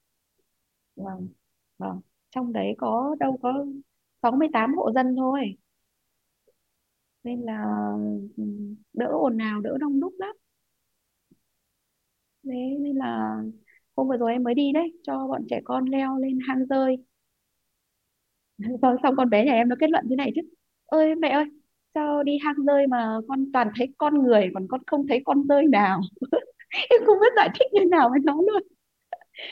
vâng vâng trong đấy có đâu có 68 hộ dân thôi nên là ừm, đỡ ồn ào đỡ đông đúc lắm thế nên là hôm vừa rồi em mới đi đấy cho bọn trẻ con leo lên hang rơi xong, xong con bé nhà em nó kết luận thế này chứ ơi mẹ ơi sao đi hang rơi mà con toàn thấy con người còn con không thấy con rơi nào em không biết giải thích như nào với nó luôn